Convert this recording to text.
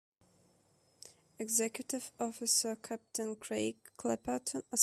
Executive Officer Captain Craig Clapperton